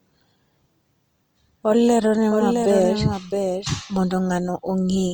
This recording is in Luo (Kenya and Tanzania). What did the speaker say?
olero ne maber mondo ngano ong'e